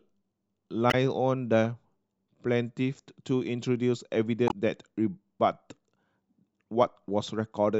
lay on the plaintiff to introduce evidence that rebutted what was recorded